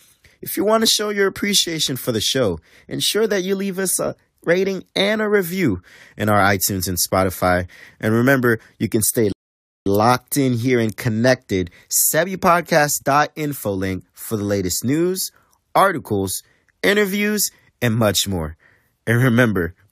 If you want to show your appreciation for the show, ensure that you leave us a rating and a review in our iTunes and Spotify. And remember, you can stay locked in here and connected. SebiPodcast.info link for the latest news, articles, interviews, and much more. And remember,